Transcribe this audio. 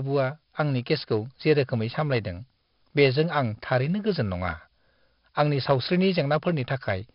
खाबुआ आंनि केसखौ जे रोखोमै सामलायदों, बेजों आं थारैनो गोजोन नङा। आंनि सावस्रिनि जेंनाफोरनि थाखाय